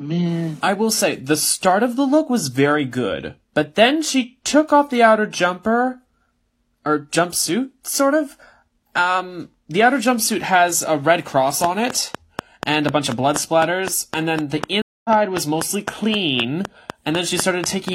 Meh. I will say, the start of the look was very good, but then she took off the outer jumper, or jumpsuit, sort of. Um, the outer jumpsuit has a red cross on it and a bunch of blood splatters, and then the inside was mostly clean, and then she started taking